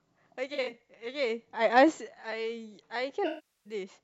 okay okay I ask I I actually this